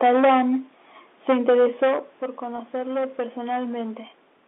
Catalán, se interesó por conocerle personalmente.